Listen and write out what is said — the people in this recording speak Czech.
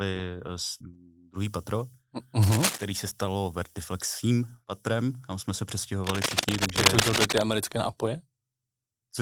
vzali eh, druhý patro, uh-huh. který se stalo vertiflexím patrem, kam jsme se přestěhovali všichni, takže... Tak to, to byly ty americké nápoje?